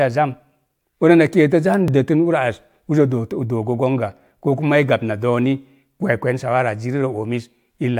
zam, una na keeto zan detən ura az, uzə dotə doo gə gonga, ko i gab na dooni kwekwen zirirəz oomiz, i